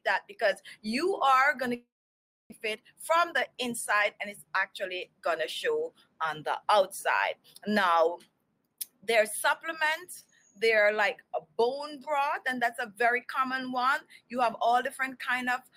that because you are going to benefit from the inside and it's actually going to show on the outside now there's supplements they're like a bone broth, and that's a very common one. You have all different kind of